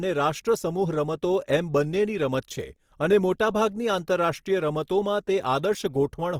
અને રાષ્ટ્રસમૂહ રમતો એમ બન્નેની રમત છે અને મોટાભાગની આંતરરાષ્ટ્રીય રમતોમાં તે આદર્શ ગોઠવણ